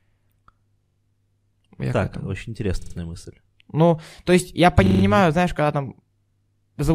я так, очень интересная мысль. Ну, то есть, я понимаю, mm-hmm. знаешь, когда там зовут